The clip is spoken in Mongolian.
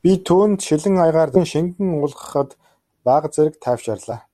Би түүнд шилэн аягаар шингэн уулгахад бага зэрэг тайвширлаа.